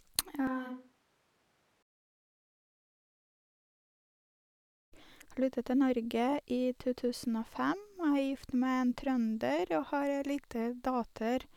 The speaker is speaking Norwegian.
Flyttet til Norge i to tusen og fem, og jeg er gift med en trønder og har ei lita datter